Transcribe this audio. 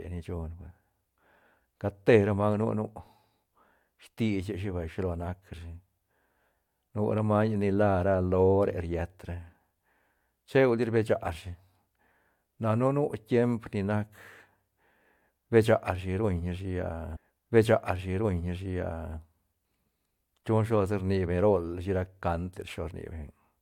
ni shune cat te ra manga nu- nu sti sheshi vay shilo nac rashi nura meñe ni la ra lore riet ra cheuli rbe sha rashi na nu- nu tiemp ni nac rbe sha rashi ruñ rashi chu shilosa rni beñ rol shi ra cante shilo rni beñ